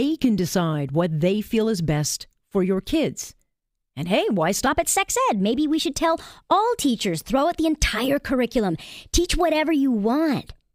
they can decide what they feel is best for your kids. And hey, why stop at sex ed? Maybe we should tell all teachers throw out the entire curriculum. Teach whatever you want,